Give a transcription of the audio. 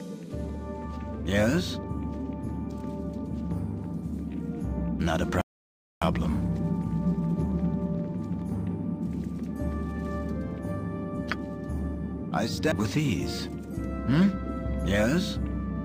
Yes? Not a problem. I step with ease. Hmm? Yes?